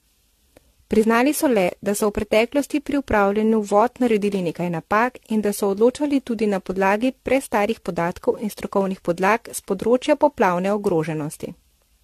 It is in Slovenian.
Priznali so le, da so v preteklosti pri upravljanju vod naredili nekaj napak in da so odločali tudi na podlagi prestarih podatkov in strokovnih podlag s področja poplavne ogroženosti.